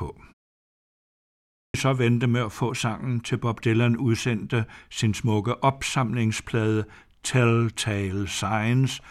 på. så vente med at få sangen, til Bob Dylan udsendte sin smukke opsamlingsplade Telltale Signs,